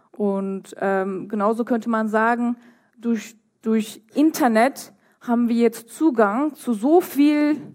Und ähm, genauso könnte man sagen, durch, durch Internet haben wir jetzt Zugang zu so, viel,